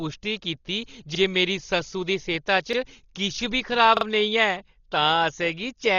पुश्टी कीती जे मेरी सस्सु दी सेह्ता च किश बी खराबी नेईं ऐ तां असें गी